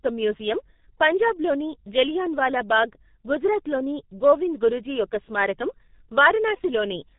ఒక మ్యూజియమ్, పంజాబ్ లోని జలియాఁవాలా బాగ్, గుజరాత్ లోని గోవింద్ గురుజీ యొక్క స్మారకం, వారాణసీలోని